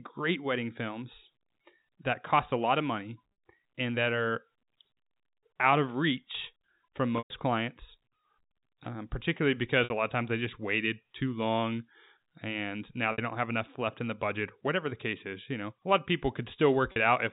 great wedding films that cost a lot of money and that are out of reach from most clients, um, particularly because a lot of times they just waited too long and now don't have enough left in the budget, whatever the case is. You know, a lot of people could still work it out if